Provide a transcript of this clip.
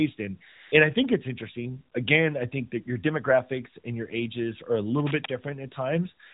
in and i think it's interesting again i think that your demographics and your ages are a little bit different at times